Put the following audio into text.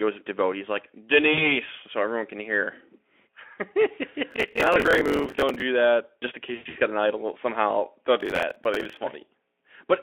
goes up to vote, he's like, Denise. So everyone can hear. Not a great move. Don't do that. Just in case she's got an idol somehow. Don't do that. But it was funny. But